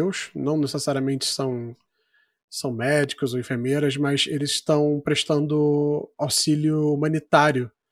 não necessariamente são são médicos ou enfermeiras, mas eles estão prestando auxílio humanitário